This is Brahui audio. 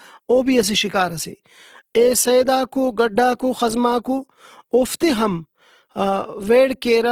اوبھی اسہ شکار سے اے سیداکو گڈاکو خزماکو اوفتے ہم ویڑ کیرہ